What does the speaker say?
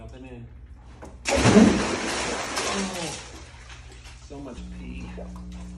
Jumping in. Oh, so much pee.